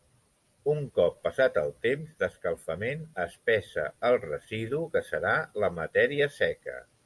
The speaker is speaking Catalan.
Un cop passat el temps d'escalfament es pesa el residu que serà la matèria seca.